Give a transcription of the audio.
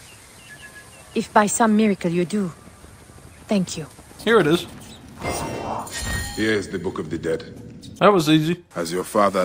If by some miracle you do, thank you. Here it is. Here is the Book of the Dead. That was easy. As your father